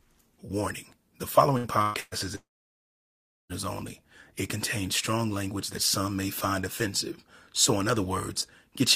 Warning the following podcast is listeners only. It contains strong language that some may find offensive. So, in other words, get